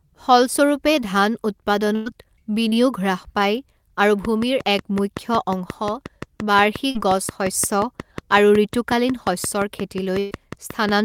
ফলস্বৰূপে, ধান উৎপাদনত বিনিয়োগ হ্ৰাস পায় আৰু ভূমিৰ এক মুখ্য অংশ বাৰ্ষিক গছশস্য আৰু ঋতুকালীন শস্যৰ খেতিলৈ স্থানান্তৰিত